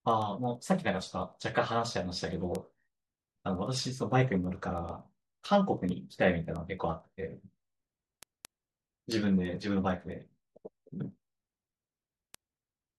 ああ、もうさっきなんかちょっと若干話しちゃいましたけど、あの、私、そのバイクに乗るから、韓国に行きたいみたいなのが結構あって、自分で、自分のバイクで、